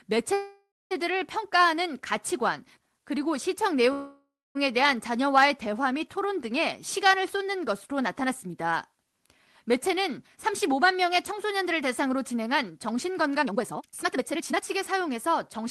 매체들을 평가하는 가치관, 그리고 시청 내용에 대한 자녀와의 대화 및 토론 등에 시간을 쏟는 것으로 나타났습니다. 매체는 35만 명의 청소년들을 대상으로 진행한 정신건강 연구에서 스마트 매체를 지나치게 사용해서